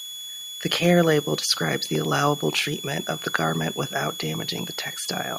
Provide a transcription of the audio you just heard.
The care label describes the allowable treatment of the garment without damaging the textile.